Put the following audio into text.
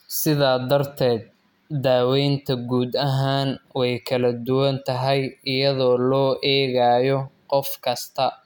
Sidaa darteed, daawaynta guud ahaan way kala duwan tahay iyadoo loo eegayo qof kasta.